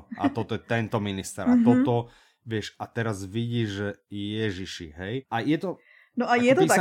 A toto je tento minister. A mm -hmm. toto, vieš, a teraz vidíš, že Ježiši, hej? A je to... No a je jako to tak,